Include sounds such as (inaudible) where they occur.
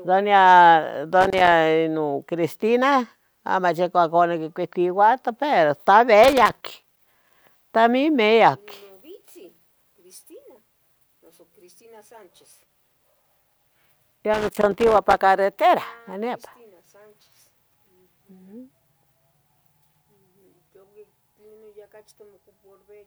Doña inon Cristina, (unintelligible) ta bien veyac. Ta bien veyac ¿Novitzin, Cristina? ¿Noso Cristina Sánchez?. Nochantia nepa ca carretera, nepah Ah, Cristian Sanchez. Tlenoh ya cachi itmocuparviya